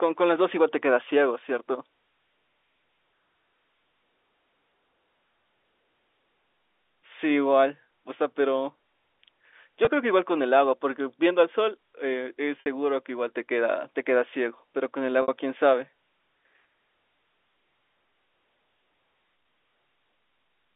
con, con las dos igual te quedas ciego, ¿cierto? Sí, igual. O sea, pero yo creo que igual con el agua, porque viendo al sol eh, es seguro que igual te queda, te queda ciego, pero con el agua, quién sabe.